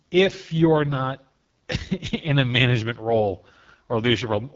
If you're not in a management role or leadership role,